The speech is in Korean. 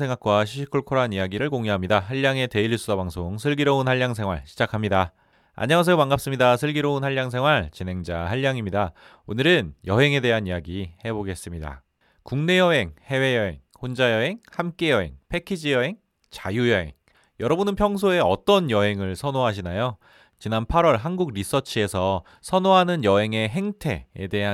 생각과 시시콜콜한 이야기를 공유합니다. 한량의 데일리 수다 방송 슬기로운 한량 생활 시작합니다. 안녕하세요. 반갑습니다. 슬기로운 한량 생활 진행자 한량입니다. 오늘은 여행에 대한 이야기 해보겠습니다. 국내 여행, 해외 여행, 혼자 여행, 함께 여행, 패키지 여행, 자유 여행. 여러분은 평소에 어떤 여행을 선호하시나요? 지난 8월 한국 리서치에서 선호하는 여행의 행태에 대한